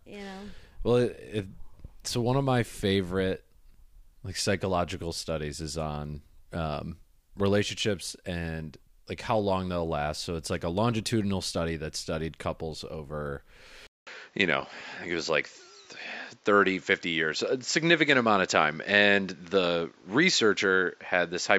You know. Well, it, it, so one of my favorite like psychological studies is on um, relationships and like how long they'll last. So it's like a longitudinal study that studied couples over, you know, it was like 30, 50 years, a significant amount of time. And the researcher had this